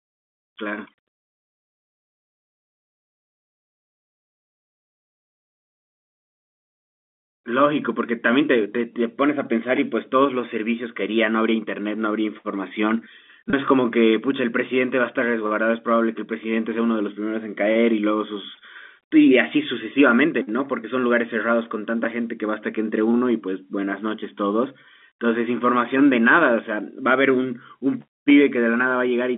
Claro. Lógico, porque también te, te- te pones a pensar y pues todos los servicios que haría, no habría internet, no habría información. No es como que, pucha, el presidente va a estar resguardado, es probable que el presidente sea uno de los primeros en caer y luego sus... Y así sucesivamente, ¿no? Porque son lugares cerrados con tanta gente que basta que entre uno y pues buenas noches todos. Entonces, información de nada, o sea, va a haber un, un pibe que de la nada va a llegar y